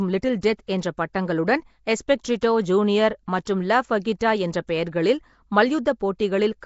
'little death' என்ற பட்டங்களுடன் Espectrito junior மற்றும் லா ஃபர்கிட்டா என்ற பெயர்களில் மல்யுத்தப் போட்டிகளில்